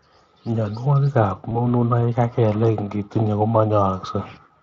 Mnyenwokik ab mununoik ab kelek ingitinye komainyekei.